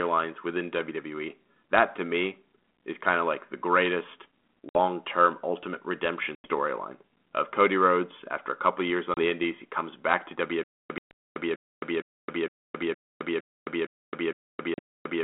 storylines within WWE, that to me is kind of like the greatest long term ultimate redemption storyline of Cody Rhodes. After a couple years on the Indies, he comes back to WWE